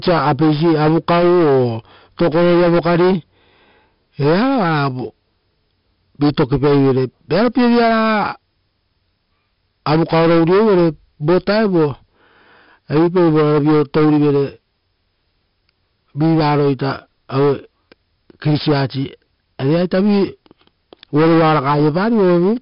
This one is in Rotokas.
vosa apeisi avukau o-tokoroia vokari, evara, oara vi tokipaivere; vearopievira raga avukaoro uriouvere. Vo vutao oaia uvuipai vorarovio tourivere, vi varo ita aue iva, vosa uvua para aiopari, uva